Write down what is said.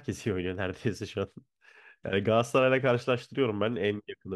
herkes iyi oynuyor neredeyse şu an. Yani Galatasaray'la karşılaştırıyorum ben en yakın